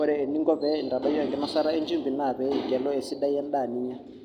ore eninko pee intadoyio enkinosata enchumbi naa pee igelu esidai endaa ninya